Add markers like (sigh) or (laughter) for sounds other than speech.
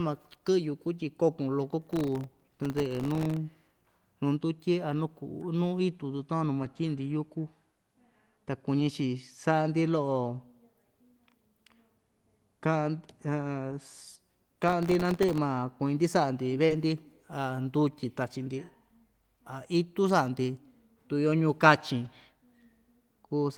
makɨ'ɨ yúku tyi kokon loko kuu tɨndɨ'ɨ nuu nu ndutyi a nuu ku'u nuu itu tu takuan na matyi'i‑ndi yúku ta kuñi‑chi sa'a‑ndi lo'o ka'an (hesitation) ka'an‑ndi nandɨ'ɨ ma kuñi‑ndi sa'a‑ndi ve'e‑ndi a ndutyi tachi‑ndi a itu sa'a‑ndi tu iyo ñu'u kachin kuu